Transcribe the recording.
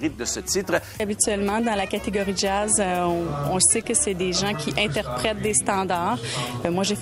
de ce titre. Habituellement, dans la catégorie jazz, euh, on, on sait que c'est des gens qui interprètent des standards. Euh, moi, j'ai fait